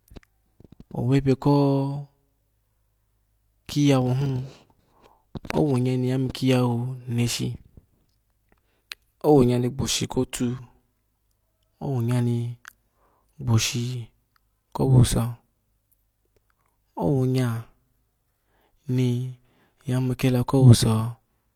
owe be ko kiwa wohi owonya ni yayimu yiyawu neshi owonya ni gbo shi kotu owonyani gbo shi kowuso owonya niya yimu kela kowuso